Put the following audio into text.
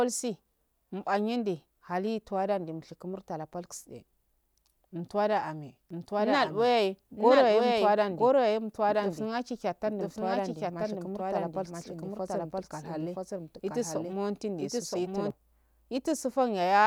kosi mbanyen de hali tuwada demshiku murtala pal kitsende fasal muktihalande ituso manti nde tusehe tulo itusufunyahe